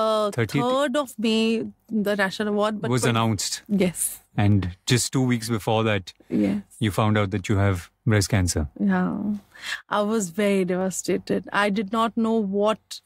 uh, 3rd of May, the national award was announced. Yes. And just two weeks before that, yes, you found out that you have breast cancer. Yeah, I was very devastated. I did not know what